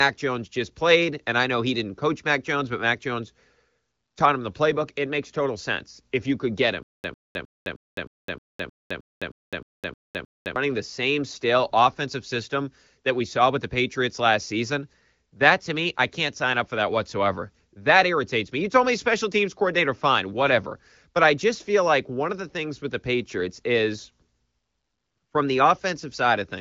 Mac Jones just played. And I know he didn't coach Mac Jones, but Mac Jones taught him the playbook. It makes total sense if you could get him. running the same stale offensive system that we saw with the Patriots last season, that to me, I can't sign up for that whatsoever. That irritates me. You told me special teams coordinator, fine, whatever. But I just feel like one of the things with the Patriots is from the offensive side of